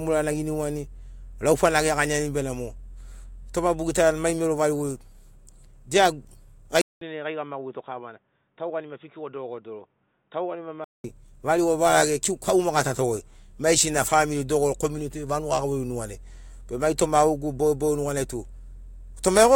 muramura na geniuani laufa na geganiani benamo toma bogitaiani mai mero variguri dia gai guinena gai gamagurigoto goi kavana tauanima fikio dogorodogoro. tauanima maki varigo varage kinkau mo gatato goi mai gesina family dogoro komiuniti vanuga gauveiri nuganai be mai toma au gegu bogeboge nuganai tu toma